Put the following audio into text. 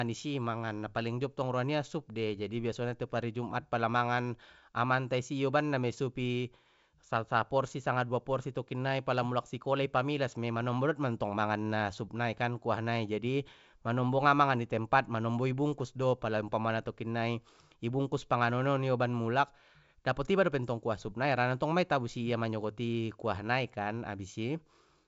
i si mangan na paling jop ntong roa nia sup dei jadi biasona tiop ari jumat pala mangan amanta i si ioban na mei sup i sa sa saporsi sanga dua porsi tokinnai pala mulak sikola i pamilas mei manombo dot mantong manganna sup nai kan kuah nai jadi manombo nga mangan i tempat manombo i bungkus do pal umpamana tokinnai ibungkus panganon on ioban mulak dapot iba dope ntong kuah sup nai harana ntong ma i tabusi ia manyogot i kuah nai kan abis i